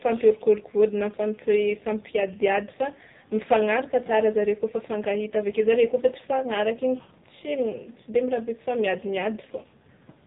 mifampiôrokôroko vôdy na fampi- fampiadiady fa mifagnaraka tsara zareo kaofa fankahita avy akeo zareo kaofa tsy fagnaraka igny tsy m- tsy de mirabeky fa miadimiady fao.